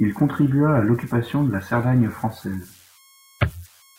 il contribua à l'occupation de la Cerdagne française.